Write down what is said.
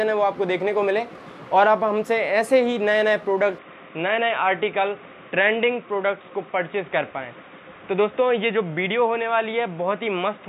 है वो आपको देखने को मिले और आप हमसे ऐसे ही नए नए प्रोडक्ट नए नए आर्टिकल ट्रेंडिंग प्रोडक्ट्स को परचेज़ कर पाएँ तो दोस्तों ये जो वीडियो होने वाली है बहुत ही मस्त